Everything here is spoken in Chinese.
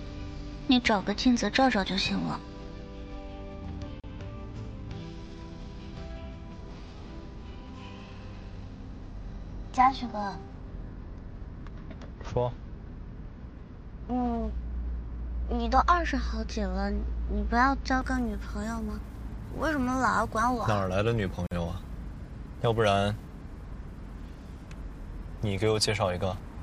你找个镜子照照就行了。嘉许哥，说。嗯，你都二十好几了，你不要交个女朋友吗？为什么老要管我？哪来的女朋友啊？要不然，你给我介绍一个。